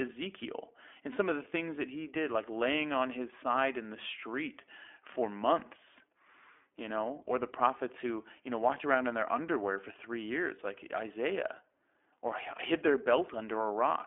Ezekiel and some of the things that he did, like laying on his side in the street for months, you know, or the prophets who, you know, walked around in their underwear for three years, like Isaiah, or hid their belt under a rock